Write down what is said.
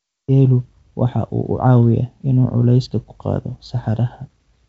Geelu waxa uu caawiyaa in uu culays ku qaado saxaraha.